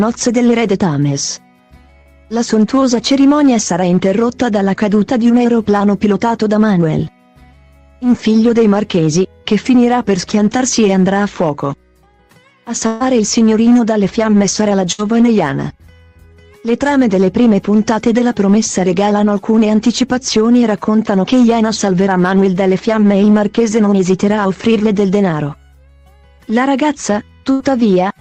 nozze dell'erede Tames. La sontuosa cerimonia sarà interrotta dalla caduta di un aeroplano pilotato da Manuel. Un figlio dei marchesi, che finirà per schiantarsi e andrà a fuoco. A salvare il signorino dalle fiamme sarà la giovane Iana. Le trame delle prime puntate della promessa regalano alcune anticipazioni e raccontano che Iana salverà Manuel dalle fiamme e il marchese non esiterà a offrirle del denaro. La ragazza, tuttavia,